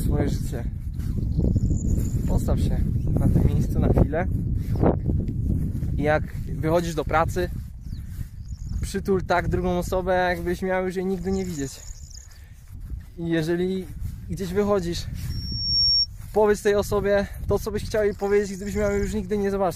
swoje życie? Postaw się na tym miejscu na chwilę. I jak wychodzisz do pracy, przytul tak drugą osobę, jakbyś miał już jej nigdy nie widzieć. I jeżeli gdzieś wychodzisz, powiedz tej osobie to, co byś chciał jej powiedzieć, gdybyś miał już nigdy nie zobaczyć.